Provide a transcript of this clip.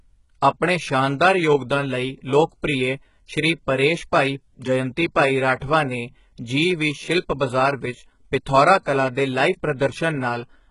ਆਪਣੇ ਸ਼ਾਨਦਾਰ ਯੋਗਦਾਨ ਲਈ ਲੋਕਪ੍ਰਿਯ ਸ਼੍ਰੀ ਪਰੇਸ਼ਭਾਈ ਜਯੰਤੀਭਾਈ ਰਾਠਵਾ ਨੇ ਜੀ ਵੀਹ ਸ਼ਿਲਪ ਬਜ਼ਾਰ ਵਿੱਚ ਪਿਥੌਰਾ ਕਲਾ ਦੇ ਲਾਈਵ ਪ੍ਰਦਰਸ਼ਨ ਨਾਲ